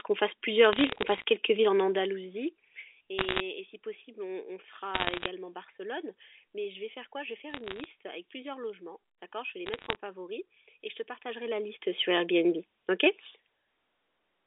qu'on fasse plusieurs villes, qu'on fasse quelques villes en Andalousie. Et, et si possible, on, on fera également Barcelone. Mais je vais faire quoi? Je vais faire une liste avec plusieurs logements. D'accord? Je vais les mettre en favori et je te partagerai la liste sur Airbnb. OK?